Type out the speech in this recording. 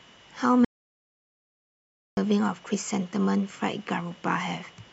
How Serving of Chrysanthemum Fried Garoupa Have